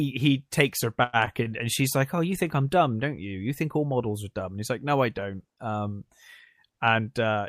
he takes her back, and, and she's like, "Oh, you think I'm dumb, don't you? You think all models are dumb?" And he's like, "No, I don't." Um, and uh,